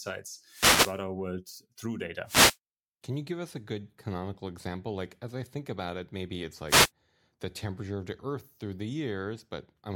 insights about our world through data. Can you give us a good canonical example? Like, as I think about it, maybe it's like the temperature of the earth through the years, but I'm